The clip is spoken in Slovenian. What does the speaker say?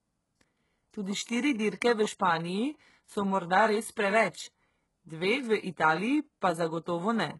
Tudi štiri dirke v Španiji so morda res preveč, dve v Italiji pa zagotovo ne.